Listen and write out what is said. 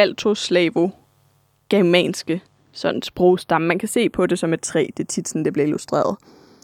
baltoslavo germanske sådan sprogstamme. Man kan se på det som et træ. Det er tit sådan, det bliver illustreret.